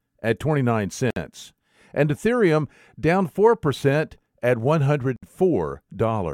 at 29 cents. And Ethereum down 4% at $104.